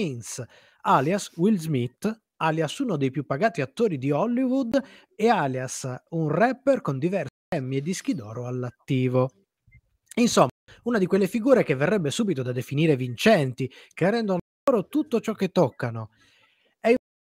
Prince, alias Will Smith, alias uno dei più pagati attori di Hollywood e alias un rapper con diversi Emmy e dischi d'oro all'attivo. Insomma, una di quelle figure che verrebbe subito da definire vincenti, che rendono oro tutto ciò che toccano. E